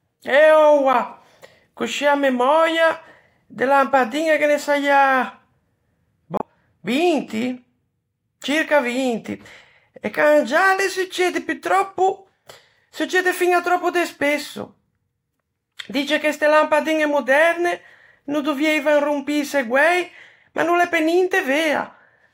E oua, coscì à memöia, de lampadiñe ghe ne saià... vinti? Circa vinti, e cangiâle, succede, purtròppo, succede fiña tròppo de spesso. Dixe che ste lampadiñe modrne no dovieivan rompîse guæi, ma no l'é pe ninte vea.